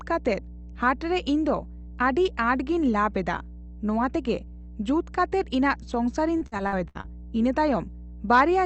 ᱠᱟᱛᱮᱫ ᱦᱟᱴᱨᱮ ᱤᱧᱫᱚ ᱟᱹᱰᱤ ᱟᱸᱴᱜᱤᱧ ᱞᱟᱵᱷ ᱮᱫᱟ ᱱᱚᱣᱟ ᱛᱮᱜᱮ ᱡᱩᱛ ᱠᱟᱛᱮᱫ ᱤᱧᱟᱹᱜ ᱥᱚᱝᱥᱟᱨ ᱤᱧ ᱪᱟᱞᱟᱣ ᱮᱫᱟ ᱤᱱᱟᱹᱛᱟᱭᱚᱢ ᱵᱟᱨᱭᱟ